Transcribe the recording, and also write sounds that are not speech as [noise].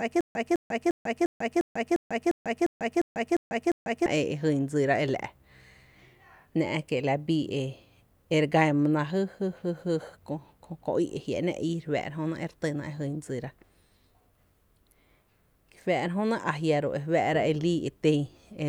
e jyn dsira e la’, ‘ná’ kie’ labii e re gana ba jö jy [hesitation] jy jy kö í’ e jia’ ‘ná’ íí e re týna e jyn dsira, e re fáá’ra jö nɇ a jia’ ro’ e ten e